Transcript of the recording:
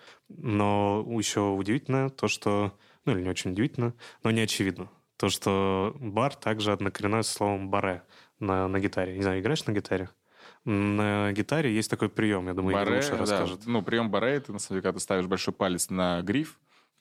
но еще удивительно то, что... Ну, или не очень удивительно, но не очевидно. То, что бар также однокоренное со словом «баре» на, на гитаре. Не знаю, играешь на гитаре? На гитаре есть такой прием, я думаю, баре, лучше да, расскажет. Ну, прием баре, это на самом деле, когда ты ставишь большой палец на гриф,